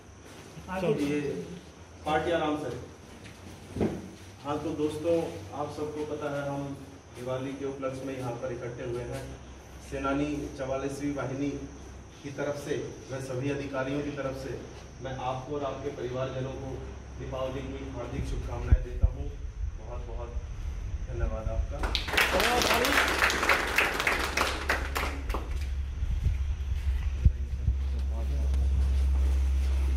आ ये पार्टी आराम से हाँ तो दोस्तों आप सबको पता है हम दिवाली के उपलक्ष्य में यहाँ पर इकट्ठे हुए हैं सेनानी चवालीसवीं वाहिनी की तरफ से व सभी अधिकारियों की तरफ से मैं आपको और आपके परिवारजनों को दीपावली की हार्दिक शुभकामनाएं देता हूँ बहुत बहुत धन्यवाद आपका